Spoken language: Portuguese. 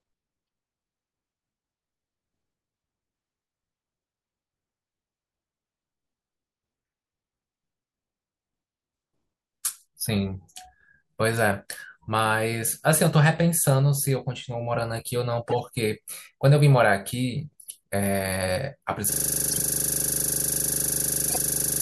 Sim, pois é. Mas, assim, eu tô repensando se eu continuo morando aqui ou não, porque quando eu vim morar aqui, é, a principal